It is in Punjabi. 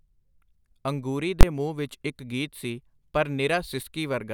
ਅੰਗੂਰੀ ਦੇ ਮੂੰਹ ਵਿਚ ਇਕ ਗੀਤ ਸੀ, ਪਰ ਨਿਰਾ ਸਿਸਕੀ ਵਰਗਾ.